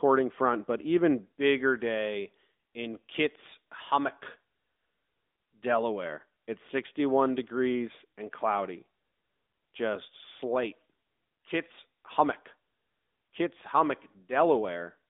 recording front, but even bigger day in Kitts Hummock, Delaware. It's 61 degrees and cloudy. Just slate. Kitts Hummock. Kitts Hummock, Delaware.